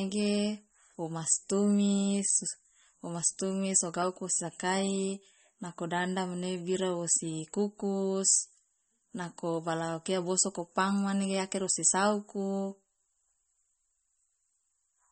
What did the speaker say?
manege wo mastumis womastumis ogauku ossakai nako danda nege bira wosi kukus nako okia bosoko pang manege akere wosi sauku.